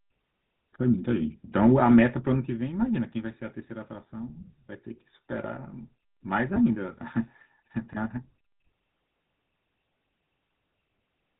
Foi muita gente. Então, a meta para o ano que vem, imagina, quem vai ser a terceira atração vai ter que superar mais ainda. Tá?